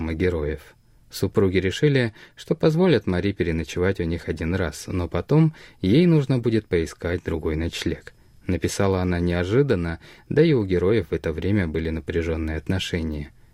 героев. Супруги решили, что позволят Мари переночевать у них один раз, но потом ей нужно будет поискать другой ночлег. Написала она неожиданно, да и у героев в это время были напряженные отношения.